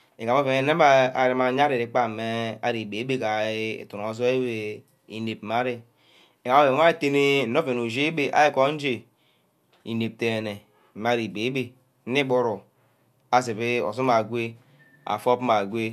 egan oven wor abe ayere ari íbîbîbíb ìdunmi igama oven woh atterner nne unor ni bì ibe ari igama i nep theyner nne iburo asep usome awake atōm mma agoe